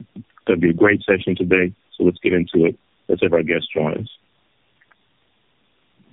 It's going to be a great session today. So let's get into it. Let's have our guests join us.